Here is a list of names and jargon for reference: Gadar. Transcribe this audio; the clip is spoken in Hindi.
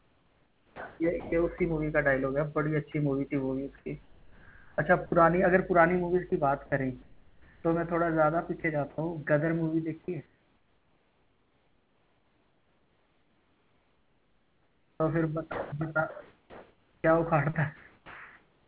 ये ये उसी मूवी का डायलॉग है बड़ी अच्छी मूवी थी वो भी उसकी अच्छा पुरानी अगर पुरानी मूवीज की बात करें तो मैं थोड़ा ज्यादा पीछे जाता हूँ गदर मूवी देखी है तो फिर बता बता क्या उखाड़ता है